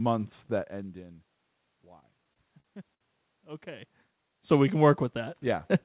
months that end in Y. Okay so we can work with that. Yeah.